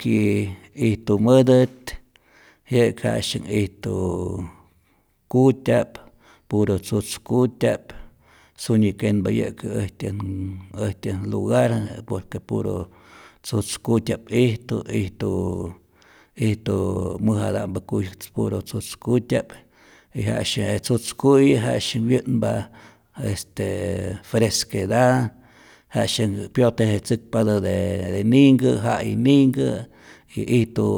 ijtumätät, yäki ja'syanh ijtuu kutyap, puro tzutz kutya'p, sunyi kenpa yä'ki äjtyän äjtyän lugar, por que puro tzutz kutya'p ijtu, ijtu ijtu mäjata'mpä kuy, puro tzutz kutya'p, y ja'äsyak je tzutzku'yi ja'sy wyä'npa fresqueda, ja'syanh protejetzäkpatä de de ninhkä, ja i ninhkä y ijtu